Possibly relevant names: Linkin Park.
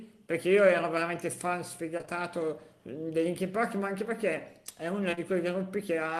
perché io ero veramente fan sfegatato mm, dei Linkin Park, ma anche perché è uno di quei gruppi che